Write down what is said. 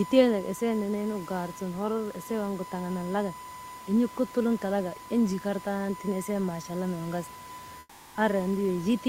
yiteenam esee nee nu gaar sun hor esee waŋgu taŋanan laka en̰ik kutulun talaka enjiikar taanaanu tiŋ eseenu maachalla nur gasti andriyan ti wey yitin